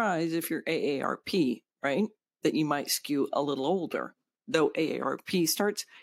surprise if you're AARP, right? That you might skew a little older, though AARP starts